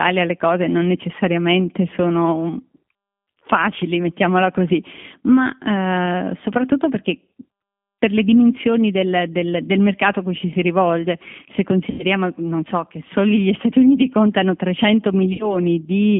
Italia le cose non necessariamente sono facili, mettiamola così, ma eh, soprattutto perché per le dimensioni del, del, del, mercato a cui ci si rivolge, se consideriamo, non so, che solo gli Stati Uniti contano 300 milioni di